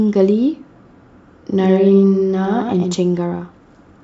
Pingali Naraina and Chengara